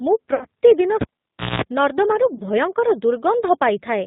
ମୁଁ ପ୍ରତିଦିନ ନର୍ଦ୍ଦମାରୁ ଭୟଙ୍କର ଦୁର୍ଗନ୍ଧ ପାଇଥାଏ